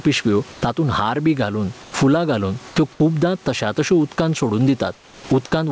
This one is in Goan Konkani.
पिशव्यो, तातूंत हारबी घालून, फुलां घालून त्यो खुबदां तश्या तश्यो उदकांत सोडून दितात, उदकांत